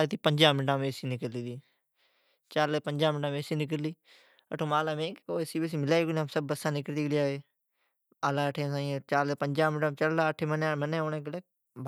لاگتی پنجاھم ایسی نکرلی منین جیڑین بسا ھوی کونی نکرتی گلیا ھوی،